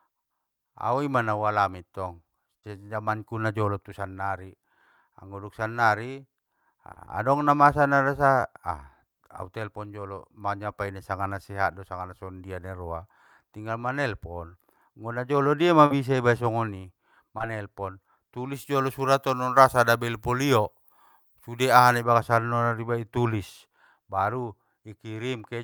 au ima naualami tong, se jamanku najolo tu sannari, anggo dung sannari a adong na masa rasa a, u telpon jolo manyapaina sanga nasehat do sanga songondia ning roa, tinggal manelpon, anggo najolo dia me bisa iba songoni! Manelpon, tulis jolo surat on non ra sa dabel polio, sude aha nai bagasan non iba i tulis!, baru ikirim, kejolo